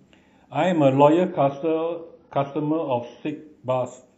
I am a loyal customer of Sitz bath